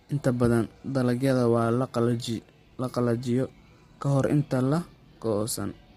Inta badan dalagyada waa la qalajiyo ka hor inta aan la goosan.